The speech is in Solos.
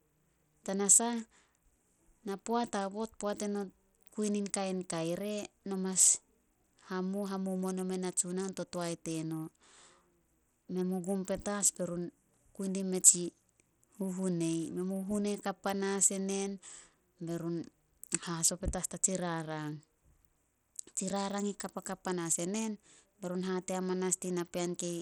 Tanasah, na poat aobot poat eno kui ni kain kai re, no mas hamuo, hamomuo nomen Natsunaon to toae teno. Men mu gum petas berun kui dime tsi huhunei. Huhunei kap panas enen berun haso petas dia tsi rarang. Tsi rarang i kapakap panas enen berun hate petas din napean kei